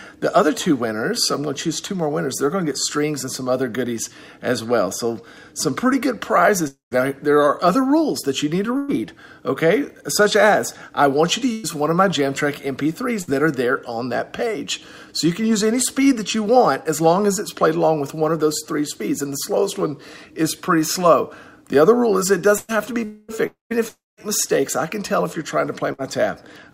the other two winners, so I'm gonna choose two more winners, they're gonna get strings and some other goodies as well. So some pretty good prizes Now, there are other rules that you need to read, okay? Such as, I want you to use one of my Jamtrack MP3s that are there on that page. So you can use any speed that you want as long as it's played along with one of those three speeds. And the slowest one is pretty slow. The other rule is it doesn't have to be perfect. if mistakes, I can tell if you're trying to play my tab,